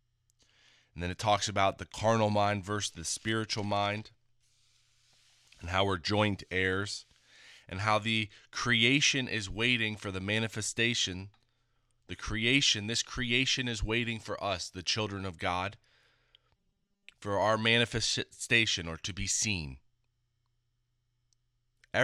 And then it talks about the carnal mind versus the spiritual mind and how we're joint heirs and how the creation is waiting for the manifestation. The creation, this creation is waiting for us, the children of God, for our manifestation or to be seen.